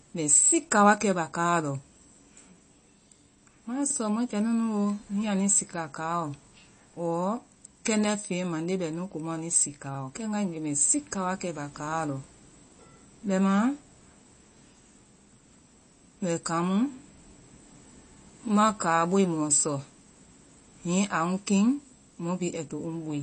mbɛ sika wa kɛ wa kɛ kalaha lɔ. Maa sɔ mcɛ kɛŋuno hiŋi anui sika kala lɔ ɔɔ, kɛndɛ fen mande bɛnu kɛmu anui siaka alɔ ɔɔ kɛndɛ fege mande bɛnu kɛmu anii sika a lɔ bɛimaa mbɛ kan mu ma kala boi mɔɔ sɔ hini aa ŋ kin mɔ bihi ai to n boi.